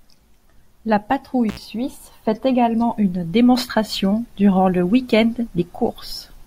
La Patrouille Suisse fait également une démonstration durant le week-end des courses.